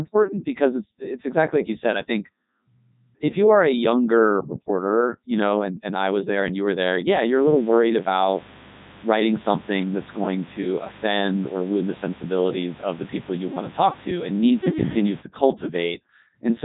important because it's it's exactly like you said i think if you are a younger reporter you know and, and i was there and you were there yeah you're a little worried about writing something that's going to offend or wound the sensibilities of the people you want to talk to and need to mm-hmm. continue to cultivate and